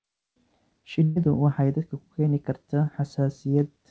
Shinnidu waxay dadka ku keeni kartaa xasaasiyad.